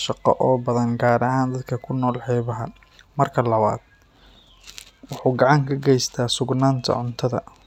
shaqo oo badan gaar ahaan dadka ku nool xeebaha. Marka labaad, wuxuu gacan ka geystaa sugnaanta cuntada,